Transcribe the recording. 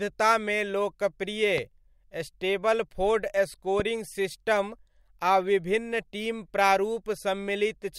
विविधतामे लोकप्रिय Stableford scoring system आ विभिन्न टीम प्रारूप सम्मिलित